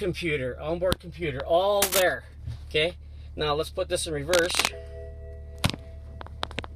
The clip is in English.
computer, onboard computer, all there, okay? Now let's put this in reverse.